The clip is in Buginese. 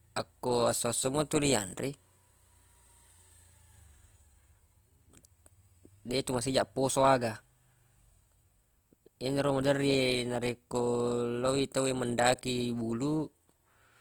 akko essso-esso mua tuli yanrei deq to masiga poso aga yenaro maderri narekko lowwi tawwe mendaki bulu